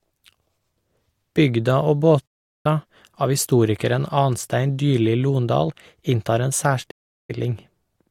"Bygda og båtruta" av historikeren Anstein Dyrli Lohndal inntar en særstilling.